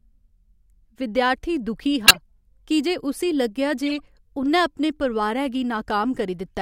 विद्यार्थी दुखी हा की जे उस्सी लग्गेआ जे उ'न्नै अपने परोआरै गी नाकाम करी दित्ता